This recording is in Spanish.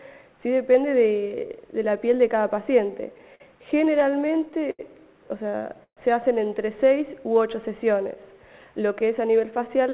sí depende de, la piel de cada paciente. Generalmente o sea, se hacen entre 6 u 8 sesiones, lo que es a nivel facial